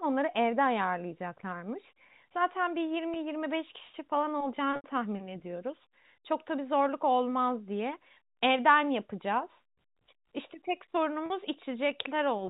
onları evde ayarlayacaklarmış. Zaten bir 20-25 kişi falan olacağını tahmin ediyoruz. Çok da bir zorluk olmaz diye evden yapacağız. İşte tek sorunumuz içecekler